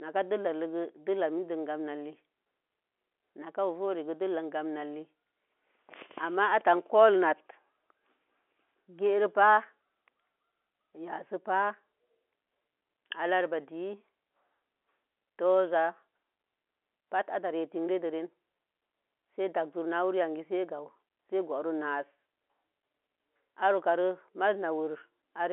n kə dəllək kə dəllək mii den ē gamna lil. Na kə na fufore kə. Dəllək i gan nan lil. Ama atə i kolun na ta gərepa, ya'asiupa, alararba dēə, toza batə atərə ətə re. Si ē dasə sə zu'ur seə boro̱o̱ nasə. A rə huwuka maiz na werə a